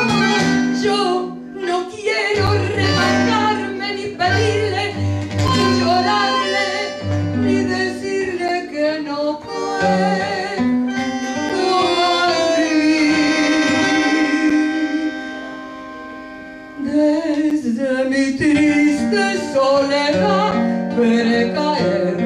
yo no quiero remarcarme ni pedirle, ni llorarle, ni decirle que no puedo. desde mi triste soledad veré caer